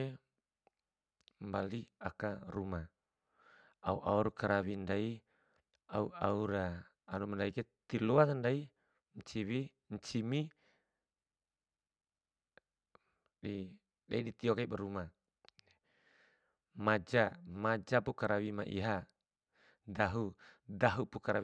mbali aka ruma, au aura karawi ndai, aua aura alum ndaike diloata ndai nciwi ncimi. be, ditio kai ba ruma. Maja, maja pu karawi ma iha, dahu, dahupu karawi